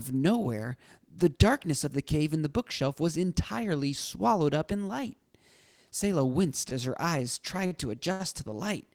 of nowhere, the darkness of the cave in the bookshelf was entirely swallowed up in light. Selah winced as her eyes tried to adjust to the light.